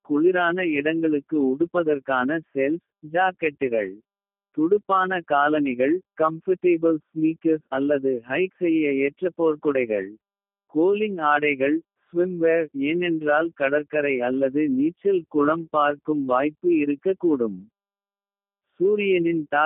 குளிரான. இடங்களுக்கு உடுப்பதற்கான சேல்ஸ். ஜாக்கெட்டுகள் துடுப்பான காலணிகள். அல்லது ஹைக் செய்ய ஏற்ற போர்க்குடைகள். கோலிங் ஆடைகள் ஏனென்றால் கடற்கரை அல்லது. நீச்சல் குளம் பார்க்கும் வாய்ப்பு இருக்கக் கூடும். சூரியனின்